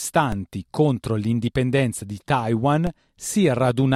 manifestanti contro l'indipendenza di Taiwan si radunavano